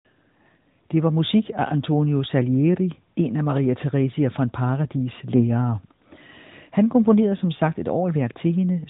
Det var musik af Antonio Salieri, en af Maria Theresia von Paradis lærere. Han komponerede som sagt et årværk til hende,